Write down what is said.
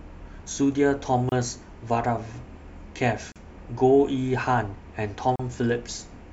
Sudhir Thomas Vadaketh Goh Yihan and Tom Phillips